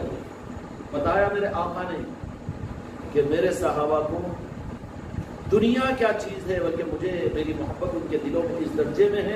ये बताया मेरे आका ने कि मेरे साहबा को दुनिया क्या चीज़ है बल्कि मुझे मेरी मोहब्बत उनके दिलों में इस दर्जे में है